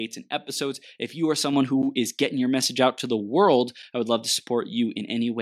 and episodes. If you are someone who is getting your message out to the world, I would love to support you in any way